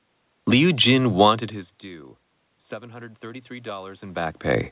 Liu Jin wanted his due, $733 in back pay.